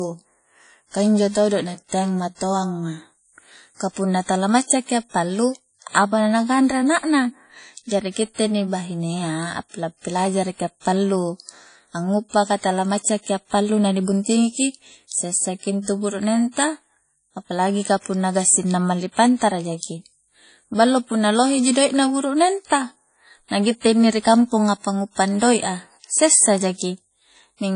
ka injo todo na itteang matoanga ka punna tala macca ki a'pallu apa na-na kanre anak na jari kitte inni bahinea a pila-pilajara' ki a'pallu anguppa ka tala macca ki a'pallu nani buntingi ki sessaki intu burukneng ta apalagi ka punna gassing na malli pantara jaki, ballo punna lohe ji doekna burukneng ta gitte inni ri kamponga pa nguppang doik a sessa jaki